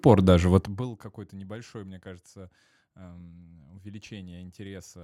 пор даже. Вот был какой-то небольшой, мне кажется, эм, увеличение интереса,